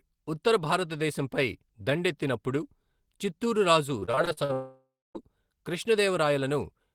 ఉత్తర భారతదేశంపై దండెత్తినప్పుడు, చిత్తూరు రాజు రాణా సంగాతో కృష్ణదేవరాయలను